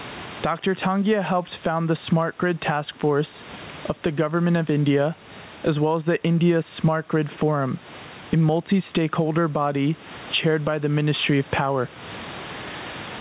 Dr. Tongia helped found the Smart Grid Task Force of the Government of India, as well as the India Smart Grid Forum, a multi stakeholder body chaired by the Ministry of Power.